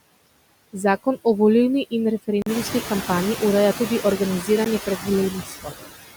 Zakon o volilni in referendumski kampanji ureja tudi organiziranje predvolilnih shodov.